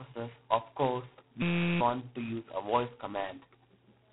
purposes, of course, want to use a voice command.